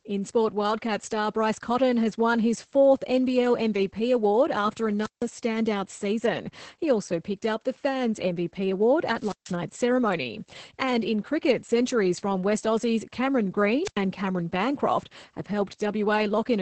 In sport, Wildcat star Bryce Cotton has won his fourth NBL MVP award after another standout season. He also picked up the Fans MVP award at night's ceremony. And in cricket, centuries from West Aussies Cameron Green and Cameron Bancroft have helped WA lock in